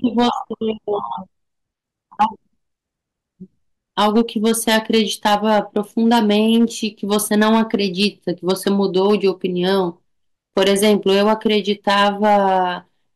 que você, algo que você acreditava profundamente, que você não acredita, que você mudou de opinião. Por exemplo, eu acreditava,